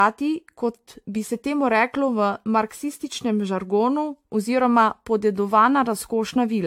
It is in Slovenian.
kot bi se temu reklo v marksističnem žargonu, oziroma podedovana razkošna